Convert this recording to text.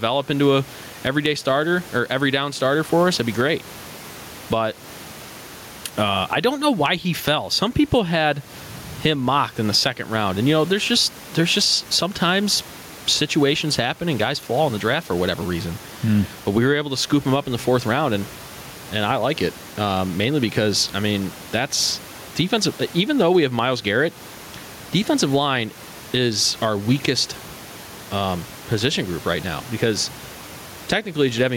develop into a everyday starter or every down starter for us, that'd be great. But uh, I don't know why he fell. Some people had him mocked in the second round, and you know, there's just there's just sometimes situations happen and guys fall in the draft for whatever reason. Hmm. But we were able to scoop him up in the fourth round, and and I like it um, mainly because I mean that's defensive. Even though we have Myles Garrett, defensive line is our weakest um, position group right now because technically Jadeveon